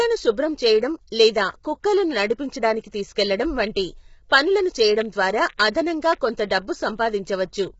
ఇళ్లను శుభ్రం చేయడం లేదా కుక్కలను నడిపించడానికి తీసుకెళ్లడం, వంటి పనులను చేయడం ద్వారా అదనంగా కొంత డబ్బు సంపాదించవచ్చు.